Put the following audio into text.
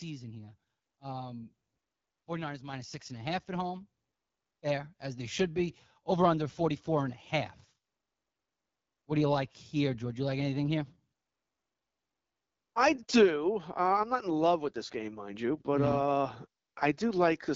season here. Um, 49ers minus six and a half at home. Fair, as they should be. Over under 44 and a half. What do you like here, George? You like anything here? I do. Uh, I'm not in love with this game, mind you, but mm uh, I do like